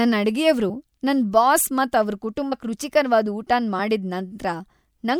ನನ್ ಅಡುಗೆಯವ್ರು ನನ್ ಬಾಸ್ ಮತ್ ಅವ್ರ ಕುಟುಂಬಕ್ ರುಚಿಕರ್ವಾದ ಊಟನ್ ಮಾಡಿದ್ ನಂತ್ರ ನಂಗ್